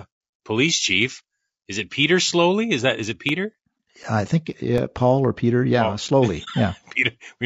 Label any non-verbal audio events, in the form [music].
police chief is it Peter Sloly? Is that is it Peter? Yeah, I think yeah, Paul or Peter. Yeah, Paul. Sloly. Yeah, [laughs] Peter. We